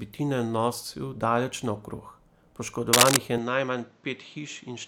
razbitine nosil daleč naokrog, poškodovanih je najmanj pet hiš in